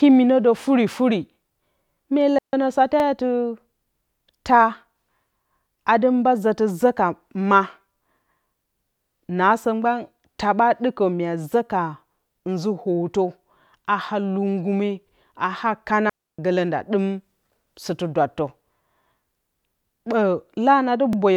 imi nə doh furi furi mye leyema sata ti, taa a ndu mbo zətə zə ka ma, naso gban taa ɓa ɗuko mya za ka nzu oto a haa lu ngume a ha leane, golo nda dum suh dwatə, ɓlana ndu boyo